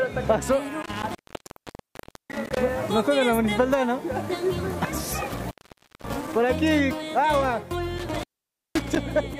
a son, No son de la municipalidad, ¿no? Por aquí, agua.